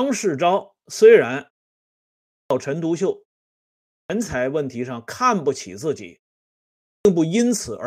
士钊虽然道陈独秀钱财问题上看不起自己，可并不因此而